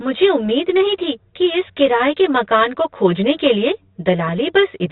मुझे उम्मीद नहीं थी कि इस किराए के मकान को खोजने के लिए दलाली बस